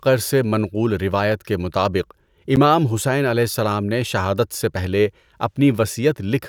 سے منقول روایت کے مطابق امام حسینؑ نے شہادت سے پہلے اپنی وصیت لکھ